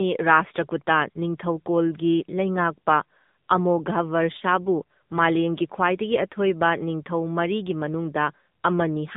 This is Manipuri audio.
ꯔꯥꯁꯇ꯭ꯔꯀꯨꯇꯥ ꯅꯤꯡꯊꯧꯀꯣꯜꯒꯤ ꯂꯩꯉꯥꯛꯄ ꯑꯃꯣꯘꯕꯔꯁꯥꯕꯨ ꯃꯥꯂꯦꯝꯒꯤ ꯈ꯭ꯋꯥꯏꯗꯒꯤ ꯑꯊꯣꯏꯕ ꯅꯤꯡꯊꯧ ꯃꯔꯤꯒꯤ ꯃꯅꯨꯡꯗ ꯑꯃꯅꯤ